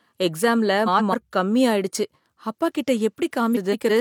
எக்ஸாம்ல மார்க் கம்மி ஆயிடுச்சு அப்பாகிட்ட எப்படி காமிக்கிறது?